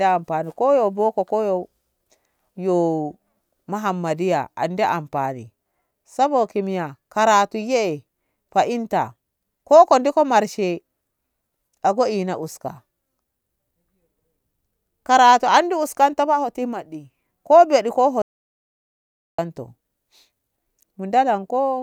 anfani ko yo boko ko yo muhammadiya andi anfani sawa ki miya atu yee eh fahinta ko ko nduku marshe a go ina uska karatu andi uskan fa hotin maɗɗi ko beɗi ko uskanto mi ndalanko